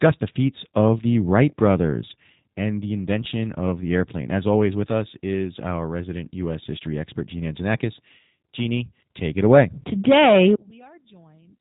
the feats of the Wright brothers and the invention of the airplane. As always, with us is our resident U.S. history expert, Jean Anzanakis. Jeannie, take it away. Today, we are joined